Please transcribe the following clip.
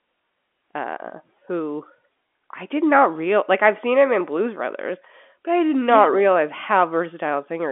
uh, who I did not real like I've seen him in Blues Brothers, but I did not realize how versatile singer